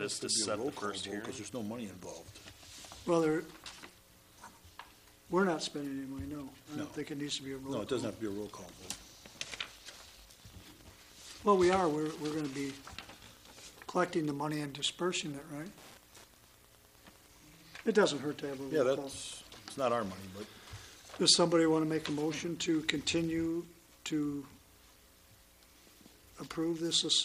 this to set the first hearing? Because there's no money involved. Well, there, we're not spending any money, no. I don't think it needs to be a roll. No, it doesn't have to be a roll call vote. Well, we are, we're, we're gonna be collecting the money and dispersing it, right? It doesn't hurt to have a Yeah, roll call. that's, it's not our money, but does somebody want to make a motion to continue to approve this